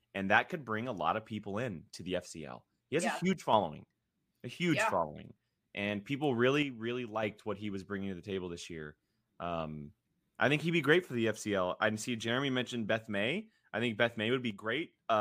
And that could bring a lot of people in to the FCL. He has yeah. a huge following, a huge yeah. following. And people really, really liked what he was bringing to the table this year. Um, I think he'd be great for the FCL. I see Jeremy mentioned Beth May. I think Beth May would be great. Uh,